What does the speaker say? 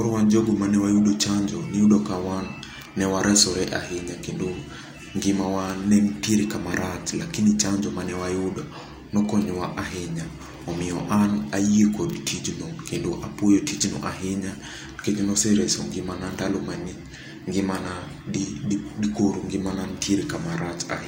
Koro wan jogo mane wayudo chanjo iyudo ka wan ne waresore ahinya kendo ngima wa ne nitiere kama rach lakini chanjo mane wayudo nokonyo wa ahinya. Omiyo an ayie kod tijno, kendo apuoyo tijno ahinya nikech nose reso ngimana ndalo mane, ngima na di koro ngimana nitere kama rach